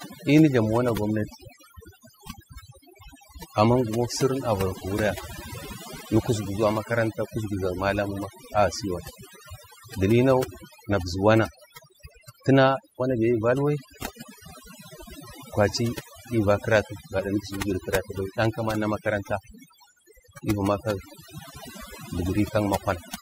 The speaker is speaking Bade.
Ni nijlamu wana gwamnati aman gumuksirin avalu wulya nu kuzguzu amakarantak kuzguzak malalmawat ka Gasiwa di linau nabzi wana tana wana bai ni valwai n va kira gadak nibzu karantubai danka ni va karatu a makaranta ni vamakak Digiri kak mkwan